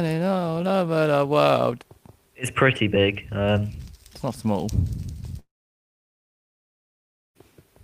all over the world. It's pretty big. Um, it's not small.